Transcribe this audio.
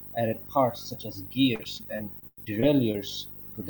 added parts such as gears and derailleurs to